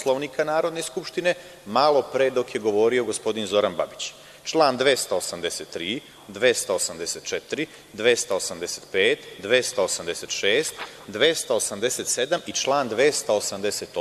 poslovnika Narodne skupštine, malo pre dok je govorio gospodin Zoran Babić. Član 283, 284, 285, 286, 287 i član 288,